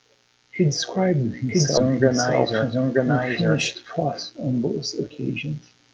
He described himself an organizer, and finished fourth on both occasions.